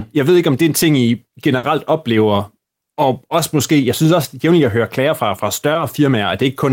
Jeg ved ikke, om det er en ting, I generelt oplever, og også måske, jeg synes også, jævnligt jeg hører klager fra, fra større firmaer, at det ikke kun